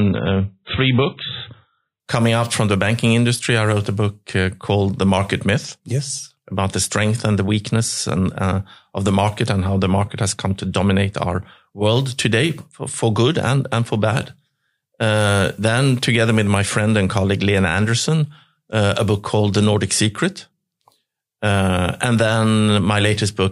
uh, three books coming out from the banking industry. I wrote a book uh, called The Market Myth. Yes, about the strength and the weakness and uh, of the market and how the market has come to dominate our world today for, for good and and for bad. Uh, then, together with my friend and colleague Lene Andersen, uh, a book called The Nordic Secret. Uh, and then my latest book